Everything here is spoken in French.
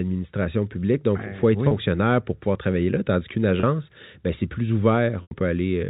d'administration publique. Donc, il ben faut être fonctionnaire pour pouvoir travailler là, tandis qu'une agence, ben, c'est plus ouvert. peut aller. Euh,